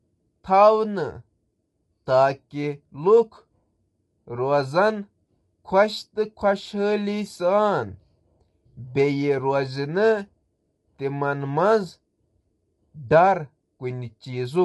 تہٕ انسأنی حقوقن ہنٛز خلاف ورزی چِھ نہٕ